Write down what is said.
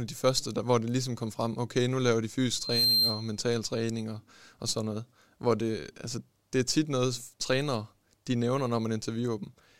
af de første, der, hvor det ligesom kom frem, okay, nu laver de fysisk træning og mental træning og, og sådan noget. Hvor det, altså, det er tit noget, trænere de nævner, når man interviewer dem.